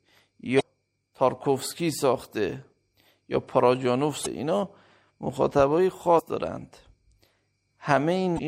یا تارکوفسکی ساخته یا پاراجانوف اینا مخاطبای خاص دارند همه این, این